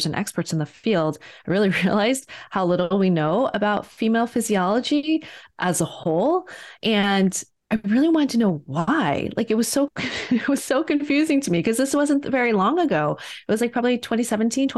and experts in the field, really realized how little we know about female physiology as a whole. And I really wanted to know why. Like it was so it was so confusing to me because this wasn't very long ago. It was like probably 2017,